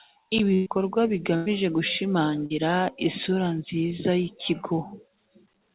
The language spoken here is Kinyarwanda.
ibikorwa bigamije gushimangira isura nziza y’ikigo